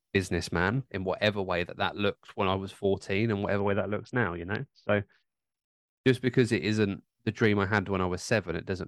businessman in whatever way that that looked when I was 14 and whatever way that looks now, you know? So just because it isn't the dream I had when I was seven, it doesn't